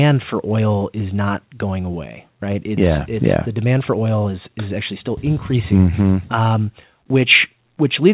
for oil is not going away, right? It's yeah, it's yeah. the demand for oil is is actually still increasing, mm-hmm. um, which which leads